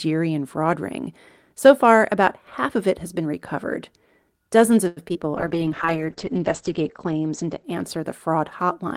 Nigerian fraud ring. So far, about half of it has been recovered. Dozens of people are being hired to investigate claims and to answer the fraud hotline.